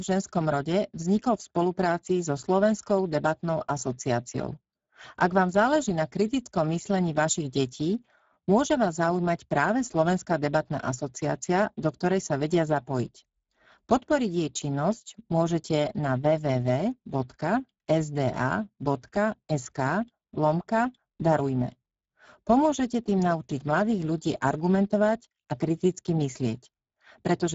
v ženskom rode vznikol v spolupráci so Slovenskou debatnou asociáciou. Ak vám záleží na kritickom myslení vašich detí, môže vás zaujímať práve Slovenská debatná asociácia, do ktorej sa vedia zapojiť. Podporiť jej činnosť môžete na www.sda.sk lomka darujme. Pomôžete tým naučiť mladých ľudí argumentovať a kriticky myslieť – pretože